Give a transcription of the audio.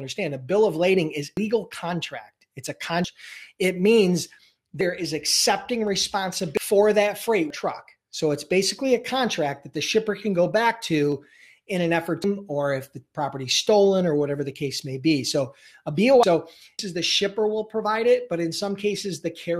understand, a bill of lading is legal contract. It's a contract It means that carrier is accepting responsibility for that freight truck. So it's basically a contract that the shipper can go back to in an effort to claim or if the property's stolen or whatever the case may be. So a BOL So cases, the shipper will provide it, but in some cases, the carrier